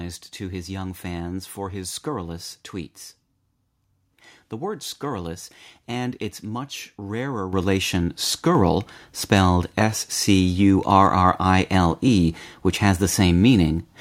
to his young fans for his scurrilous tweets. The word scurrilous and its much rarer relation scurrile, spelled S C U R R I L E, which has the same meaning,